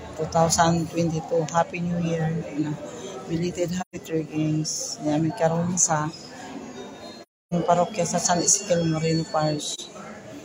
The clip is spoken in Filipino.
8, 2022. Happy New Year. Na. Belated Happy Triggings. Namin karoon sa among parokya sa San Isidro Moreno Parish